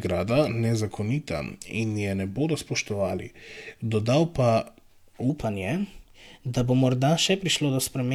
nezakonita in je ne bodo spoštovali, dodal pa upanje, da bo morda še prišlo do